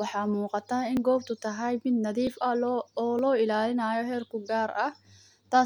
Wasqadda haddii aan si joogto ah loo nadiifin waxay keeni kartaa dhibaatooyin badan sida ur xun, cudurro,